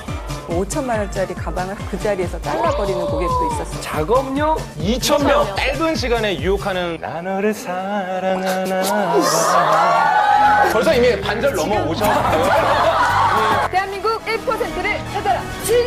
5천만 원짜리 가방을 그 자리에서 잘라버리는 고객도 있었어요. 작업료 2천 명. 짧은 시간에 유혹하는 나 너를 사랑하나 벌써 이미 반절 넘어오셨고요. 대한민국 1%를 찾아라.